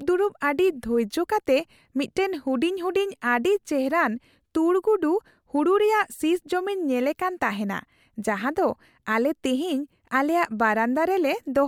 ᱫᱩᱲᱩᱵ ᱟᱹᱰᱤ ᱫᱷᱳᱨᱡᱳ ᱠᱟᱛᱮ ᱢᱤᱫᱴᱟᱝ ᱦᱩᱰᱤᱧ ᱦᱩᱰᱤᱧ ᱟᱹᱰᱤ ᱪᱮᱨᱦᱟᱱ ᱛᱩᱲ ᱜᱩᱰᱩ ᱦᱩᱲᱩ ᱨᱮᱭᱟᱜ ᱥᱤᱥ ᱡᱚᱢᱤᱧ ᱧᱮᱞᱮ ᱠᱟᱱ ᱛᱟᱦᱮᱱᱟ ᱡᱟᱦᱟᱸᱫᱚ ᱟᱞᱮ ᱛᱤᱦᱤᱧ ᱟᱞᱮᱭᱟᱜ ᱵᱟᱨᱟᱱᱫᱟ ᱨᱮᱞᱮ